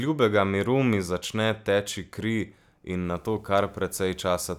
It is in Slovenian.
ljubega miru mi začne teči kri in nato kar precej časa